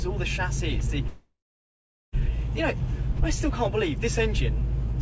all the chassis. It's the, you know, I still can't believe this engine